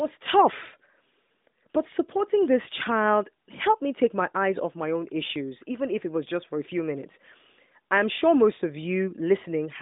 was tough. But supporting this child helped me take my eyes off my own issues, even if it was just for a few minutes. I'm sure most of you listening